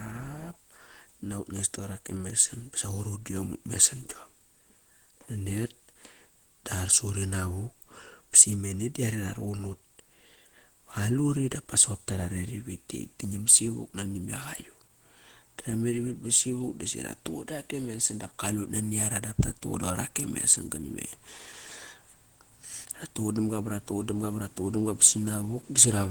aaa hak ut nges taqarak e mesan. Sa uri diom ut mesan gi om. Nanet da arusut inavuk ba simene da are ra ruqun nut Vaqaluri dapa seqop ta raret ivitti. Ti nam sivuk nani me qayu. Dara meri ivit ba sivuk dosi rat tuquda ake mesan dap kalut nani ara dap tat tuquda yake mesan. Kana me, rat tuqudamaga ba ratuqudamga ba ratuqudamga ba sina vuk disi ra